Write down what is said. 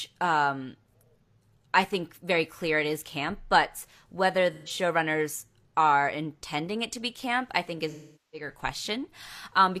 um I think very clear it is camp, but whether the showrunners are intending it to be camp, I think is question um,